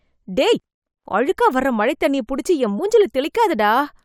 டேய்... அழுக்கா வர்ற மழைத்தண்ணிய புடிச்சு, என் மூஞ்சில தெளிக்காதடா...